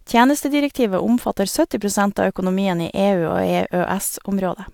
Tjenestedirektivet omfatter 70 prosent av økonomien i EU og EØS-området.